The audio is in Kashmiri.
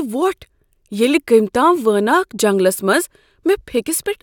ووٹھ ییٚلہ كمۍ تام وٲناکھ جنگلس منز مے٘ پھیكِس پیٹھ